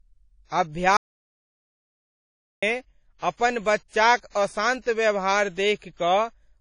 अभ्यास में अपन बच्चाक अशान्त व्यवहार देखि कऽ